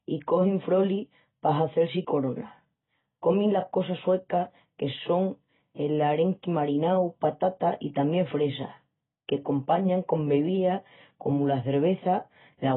i cogin frolis pa hazel-si coronas. Comin las cosas suecas, que son el arenqui marinau, patatas i tamién fresas, que compañan con bebía, comu la cerveza i